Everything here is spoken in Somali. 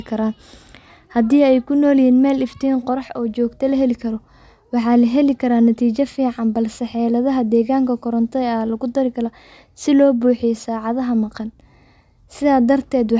karo. Haddii ay ku nool yihiin meel iftiin qorrax oo joogto ah la heli karo, waxaa la heli karaa natiijo fiican, balse xaaladaha deegaanka qaar gaar ahaan marka ay maalmaha gaaban yihiin, iftiin koronto ayaa lagu daraa si loo buuxiyo saacadaha maqan. Sidaa darteed,